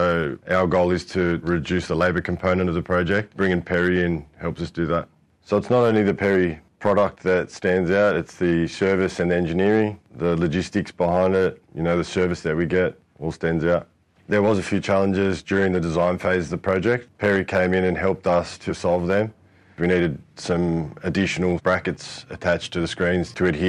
so our goal is to reduce the labour component of the project. Bringing PERI in helps us do that. So it's not only the PERI product that stands out, it's the service and engineering, the logistics behind it, you know, the service that we get all stands out. There was a few challenges during the design phase of the project. PERI came in and helped us to solve them. We needed some additional brackets attached to the screens to adhere